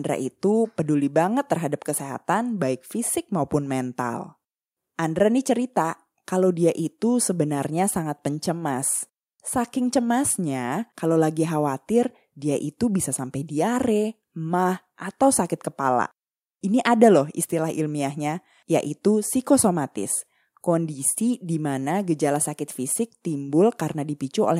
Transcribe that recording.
itu peduli banget terhadap kesehatan baik fisik maupun mental. Andra nih cerita kalau dia itu sebenarnya sangat pencemas. Saking cemasnya, kalau lagi khawatir, dia itu bisa sampai diare, mah, atau sakit kepala. Ini ada loh istilah ilmiahnya, yaitu psikosomatis. Kondisi di mana gejala sakit fisik timbul karena dipicu oleh